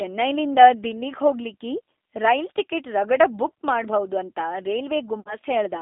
ಚೆನ್ನೈಲಿಂದ ದಿಲ್ಲಿಗ್‌ ಹೋಗ್ಲಿಕ್ಕಿ rail ticket ರಗಡ ಬುಕ್‌ ಮಾಡಭೌದ್ ಅಂತ ರೇಲ್ವೆ ಗುಮಾಸ್ತ್ ಹೇಳ್ದಾ